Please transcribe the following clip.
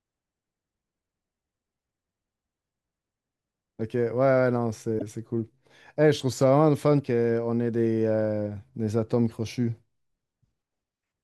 OK, ouais, ouais, non, c'est c'est cool. Hey, je trouve ça vraiment le fun qu'on ait des, euh, des atomes crochus.